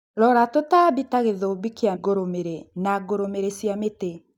Rora tũtambi ta gĩthũmbi kia ngũrũmĩri na ngũrũmĩri cia mĩti